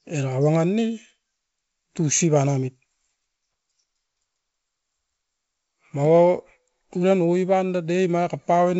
era wangan ne tousi banamit. Mau-au uke nowipanda dei na tapau